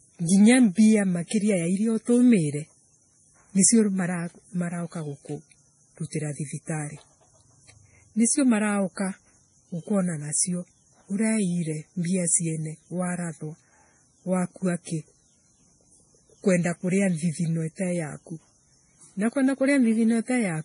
nginya mbia makiria ya iria utumiire nicio riu mara Marauka gukurutera vivitari nicio marauka gukuona nacio. uraeire mbia ciene warathwa wakua ki Kwenda kuria nthithino itae yaku.